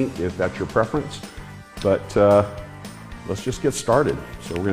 if that's your preference. But uh, let's just get started. So we're gonna